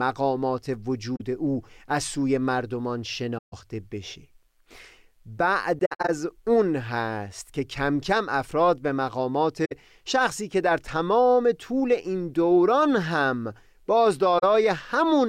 مقامات وجود او از سوی مردمان شناخته بشه بعد از اون هست که کم کم افراد به مقامات شخصی که در تمام طول این دوران هم باز دارای همون